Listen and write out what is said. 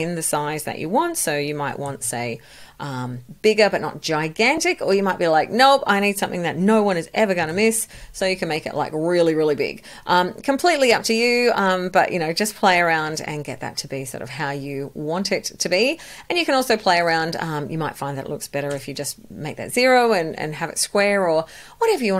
in the size that you want. So you might want, say, um, bigger but not gigantic, or you might be like, nope, I need something that no one is ever going to miss. So you can make it like really, really big. Um, completely up to you, um, but you know, just play around and get that to be sort of how you want it to be. And you can also play around. Um, you might find that it looks better if you just make that zero and, and have it square or whatever you